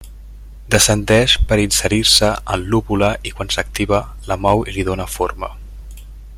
Descendeix per inserir-se en l'úvula i quan s'activa, la mou i li dóna forma.